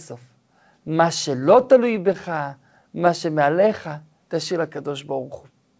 הסוף. מה שלא תלוי בך, מה שמעליך, תשאיר לקדוש ברוך הוא.